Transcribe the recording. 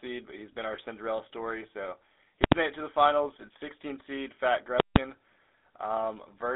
seed. But he's been our Cinderella story, so he's made it to the finals. It's 16 seed Fat Gruskin um,